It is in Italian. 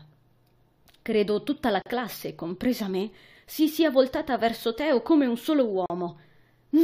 Credo tutta la classe, compresa me, si sia voltata verso Teo come un solo uomo.